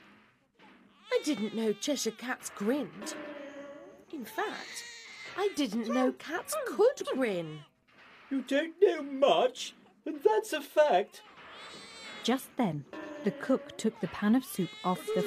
I didn't know Cheshire cats grinned. In fact, I didn't know cats could grin. You don't know much, and that's a fact. Just then, the cook took the pan of soup off the mm.